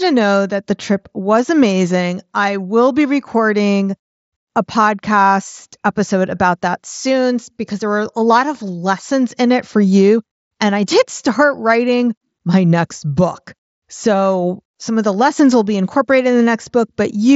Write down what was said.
to know that the trip was amazing. I will be recording a podcast episode about that soon because there were a lot of lessons in it for you. And I did start writing my next book. So some of the lessons will be incorporated in the next book, but